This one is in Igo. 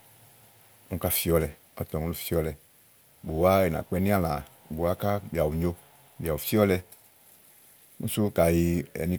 Ùwa ínakpɔ̀ ínìàlã búá ká bìà bù nyo bìà bùfíɔ̀lɛ úni sú kayi